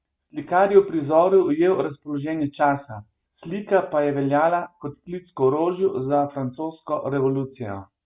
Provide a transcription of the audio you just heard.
Slikar je v prizoru ujel razpoloženje časa, slika pa je veljala kot klic k orožju za francosko revolucijo.